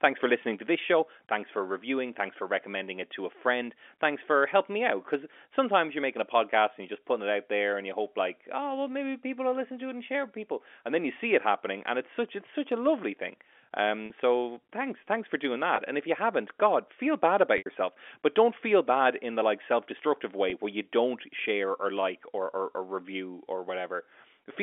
Thanks for listening to this show. Thanks for reviewing. Thanks for recommending it to a friend. Thanks for helping me out because sometimes you're making a podcast and you're just putting it out there and you hope, like, oh, well, maybe people will listen to it and share with people. And then you see it happening and it's such it's such a lovely thing. Um, so thanks. Thanks for doing that. And if you haven't, God, feel bad about yourself, but don't feel bad in the like self destructive way where you don't share or like or, or, or review or whatever. Feel